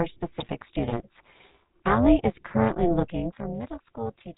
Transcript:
specific students. Alee is currently looking for middle school